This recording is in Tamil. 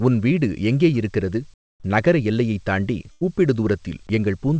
உன் வீடு எங்கே இருக்கிறது நகர எல்லையைத் தாண்டி கூப்பிடு தூரத்தில் எங்கள்